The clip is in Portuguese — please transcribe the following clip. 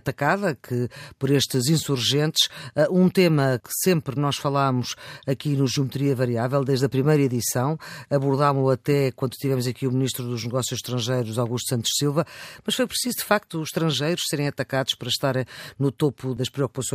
atacada que, por estes insurgentes. Eh, um tema que sempre nós falámos aqui no Geometria Variável, desde a primeira edição. Abordámos-lo até quando tivemos aqui o Ministro dos Negócios Estrangeiros, Augusto Santos Silva. Mas foi preciso, de facto, os estrangeiros serem atacados para estarem no topo das preocupações